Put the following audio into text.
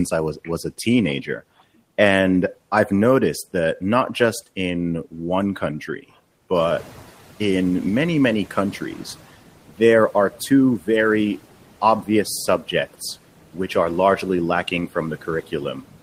since I was was a teenager, and I've noticed that not just in one country, but in many, many countries, there are two very obvious subjects which are largely lacking from the curriculum,